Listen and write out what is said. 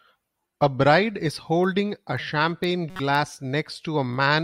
a bride is holding a champagne glass next to a man